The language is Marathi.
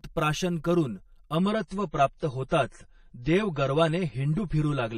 प्राशन करून अमरत्व प्राप्त होताच देव गर्वाने हिंडू फिरू लागले.